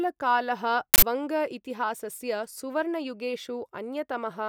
कालः, वङ्ग इतिहासस्य सुवर्णयुगेषु अन्यतमः